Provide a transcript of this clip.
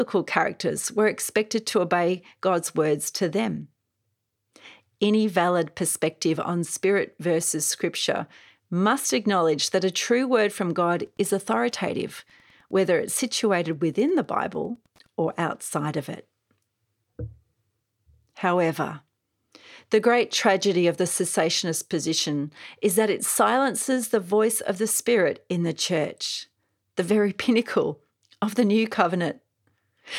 characters were expected to obey God's words to them. Any valid perspective on spirit versus scripture must acknowledge that a true word from God is authoritative whether it's situated within the Bible or outside of it. However, the great tragedy of the cessationist position is that it silences the voice of the Spirit in the church, the very pinnacle of the new covenant.